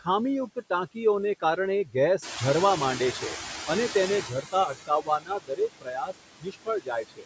ખામીયુક્ત ટાંકીઓને કારણે ગેસ ઝરવા માંડે છે અને તેને ઝરતા અટકાવવાનાં દરેક પ્રયાસ નિષ્ફળ જાય છે.